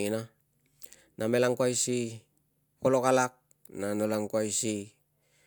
singina, namela angkuai si polok alak na nala angkuai si